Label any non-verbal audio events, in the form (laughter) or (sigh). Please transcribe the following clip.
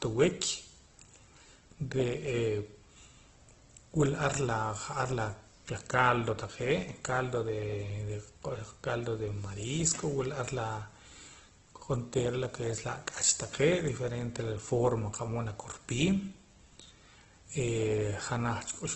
tiwik re'ee wula ar la ja'ar la caldo taqee' caldo de qa'b'eh la caldo de marisco wila ar la jonteera lo ke es la ak'ach taqee' diferente la forma qa'mood nakorpiim (hesitation) janaj cha